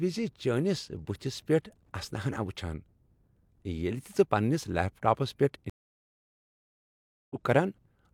وِزِ چٲنس بٕتھس پیٹھ اسنہٕ ہنا وٕچھان ییٚلہ تہٕ ژٕ پننس لیپ ٹاپس پیٹھ چھکھ کران۔